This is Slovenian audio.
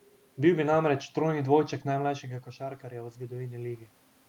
Bil bi namreč trojni dvojček najmlajšega košarkarja v zgodovini lige.